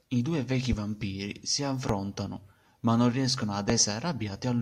I due vecchi vampiri si affrontano ma non riescono ad essere arrabbiati a